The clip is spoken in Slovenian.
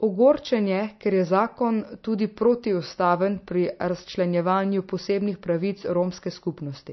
Ogorčen je, ker je zakon tudi protiustaven pri razčlenjevanju posebnih pravic romske skupnosti.